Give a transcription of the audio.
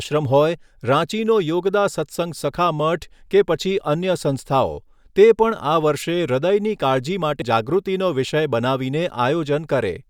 આશ્રમ હોય, રાંચીનો યોગદા સત્સંગ સખા મઠ કે પછી અન્ય સંસ્થાઓ તે પણ આ વર્ષે હૃદયની કાળજી માટે જાગૃતિનો વિષય બનાવીને આયોજન કરે.